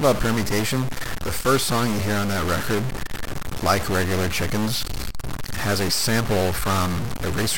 about permutation, the first song you hear on that record, like regular chickens, has a sample from